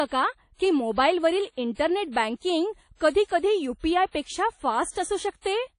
का की मोबाईलवरील इंटरनेट बँकिंग कधीकधी यू.पी.आय.पेक्षा फास्ट असू शकते?